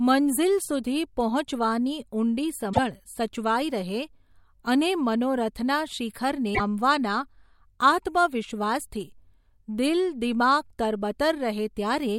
મંઝિલ સુધી પહોંચવાની ઊંડી સમજણ સચવાઈ રહે, અને મનોરથના શિખરને આંબવાના આત્મવિશ્વાસથી, દિલ દિમાગ તરબતર રહે ત્યારે,